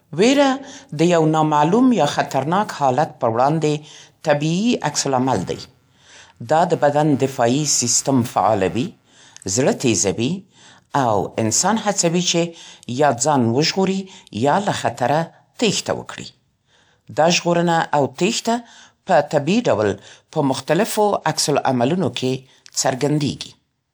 ویره د یو نامعلوم یا خطرناک حالت پر وړاندې طبیعي عکس‌العمل دی. دا د بدن دفاعي سیستم فعالوي، زړه تېزوي، او انسان هڅوي چې یا ځان وژغوري، یا له خطره تېښته وکړي. دا ژغورنه او تېښته په طبیعي ډول په مختلفو عکس‌العملونو کې څرګندېږي.